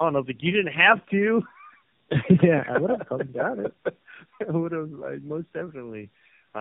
gone." I was like, "You didn't have to." yeah, I would have come got it. I would have I, most definitely.